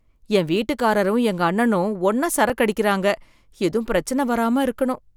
என் வீட்டுக்காரரும் எங்க அண்ணனும் ஒன்னா சரக்கு அடிக்கறாங்க எதும் பிரச்சன வராம இருக்கணும்.